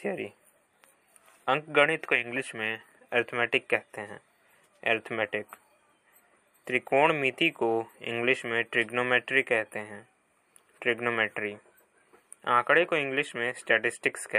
theory अंक गणित को इंग्लिश में अर्थमेटिक कहते हैं अर्थमेटिक त्रिकोण मिति को इंग्लिश में ट्रिग्नोमेट्री कहते हैं ट्रिग्नोमेट्री आंकड़े को इंग्लिश में स्टैटिस्टिक्स